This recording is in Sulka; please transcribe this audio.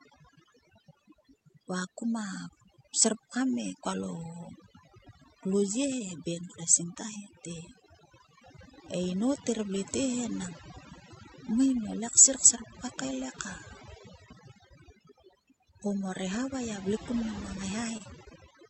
V ak kam serpagam kualo klo nyie he e ben kre sinta. E inou ther vle te he nang mei mia le ksir serpak he le ka kpom o reha va gia vle kun va ngaiha he.